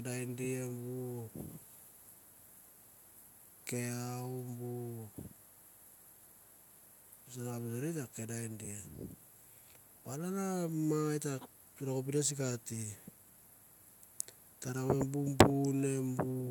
kenda gia bu keau bu sana an et ta kenda gi sekati tara rakape bu buna ba